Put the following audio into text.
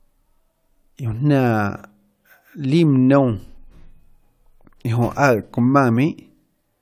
iã jonã jniánã lià mønã niónã iã jonã aøè çounã maùnã